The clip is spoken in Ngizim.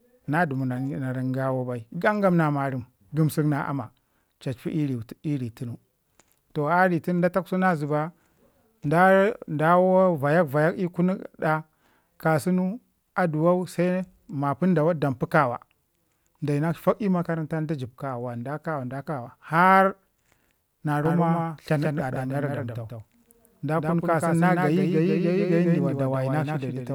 na dəmu na ran gawu bai gangum na marəm gəmsak na ama cacpi "ii ri ii ri" tunu, toh a ri tunu da taksina zəba nda da vayak vayak ii kunu ɗa ka sunu aduwau se mapəndawaɗ dan pi kawa dayi nakshi fak ii makaranta da jəb kawa nda kawa nda kawa har na ramma tlanək da dengara damtau da kunu kasan na gayi gayi ndiwa da wayinakshi da ri takwas